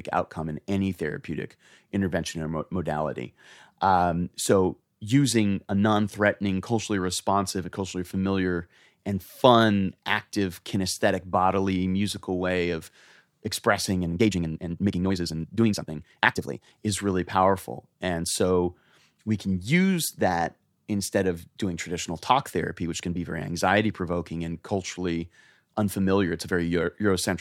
outcome in any therapeutic intervention or mo- modality. Um, so using a non-threatening, culturally responsive, culturally familiar and fun, active, kinesthetic, bodily, musical way of expressing and engaging and, and making noises and doing something actively is really powerful. And so we can use that instead of doing traditional talk therapy, which can be very anxiety provoking and culturally unfamiliar. It's a very Euro- Eurocentric